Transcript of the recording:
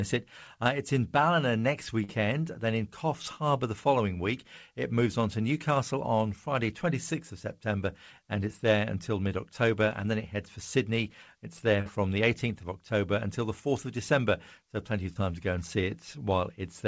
miss it. Uh, it's in Ballina next weekend, then in Coffs Harbour the following week. It moves on to Newcastle on Friday, 26th of September, and it's there until mid October. And then it heads for Sydney. It's there from the 18th of October until the 4th of December. So plenty of time to go and see it while it's